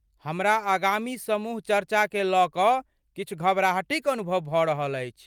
हमरा आगामी समूह चर्चाकेँ लऽ कऽ किछु घबराहटिक अनुभव भऽ रहल छी।